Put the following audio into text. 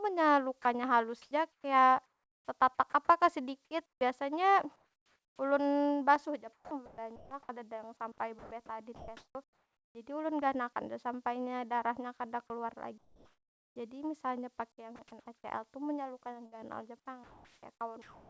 munnya lukanya halus ja, kaya tetatak apa kah sedikit, biasanya ulun basuh ja pang bebebanyu lah. Kadeda yang sampai bebetadin kaytu. Jadi ulun ganakan ja sampai inya darahnya kada keluar lagi. Jadi misalnya yang pakai nacl tu munnya lukanya ganal ja pang, kaya kawan ulun